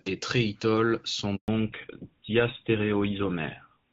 et thréitol sont donc diastéréoisomères.